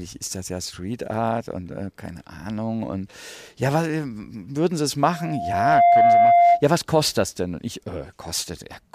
ist das ja Street Art und äh, keine Ahnung. Und ja, was, äh, würden Sie es machen? Ja, können Sie machen. Ja, was kostet das denn? Und ich, äh, kostet, ja,